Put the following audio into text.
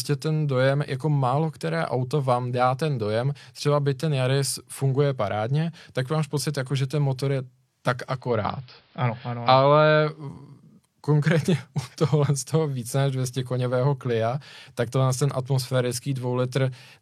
ten dojem, jako málo které auto vám dá ten dojem, třeba by ten Yaris funguje parádně, tak máš pocit, jako že ten motor je tak akorát. Ano, ano. ano. Ale konkrétně u tohohle z toho více než 200 koněvého klia, tak to nás ten atmosférický dvoulitr